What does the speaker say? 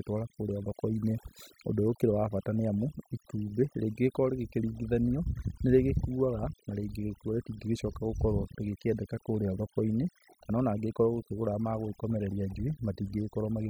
kũrĩa thoko-inĩ. Ũndũ ũyũ ũkĩrĩ wa bata nĩ amu itumbĩ rĩngĩgĩkorwo rĩgĩkĩringithanio nĩ rĩgĩkuaga na rĩngĩgĩkua rĩtingĩcoka gũkorwo rĩgĩkĩendeka kũrĩa thoko-inĩ. Kana ona ũngĩgĩkorwo ũgũkĩgũraga magũkomereria njui, matingĩgĩkorwo magĩthiĩ